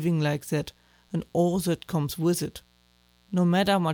living like that and all that comes with it. No matter how much